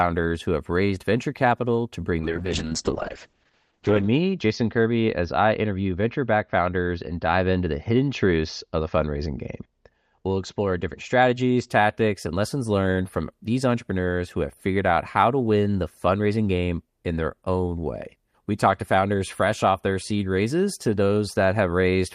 founders who have raised venture capital to bring their visions to life. Join me, Jason Kirby, as I interview venture backed founders and dive into the hidden truths of the fundraising game. We'll explore different strategies, tactics, and lessons learned from these entrepreneurs who have figured out how to win the fundraising game in their own way. We talk to founders fresh off their seed raises to those that have raised